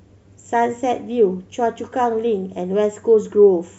Sunset View Choa Chu Kang Link and West Coast Grove